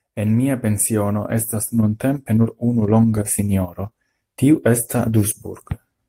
En mia pensiono estas nuntempe nur unu longa sinjoro, tiu estas Dusburg.